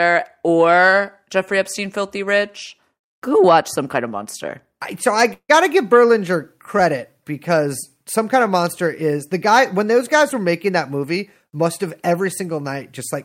or Jeffrey Epstein Filthy Rich, go watch some kind of monster. I, so I got to give Berlinger credit because some kind of monster is the guy when those guys were making that movie must have every single night just like